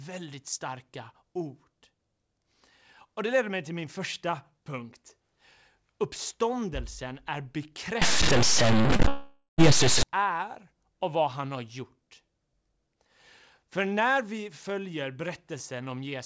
väldigt starka ord. Och det leder mig till min första punkt. Uppståndelsen är bekräftelsen Jesus är och vad han har gjort. För när vi följer berättelsen om Jesus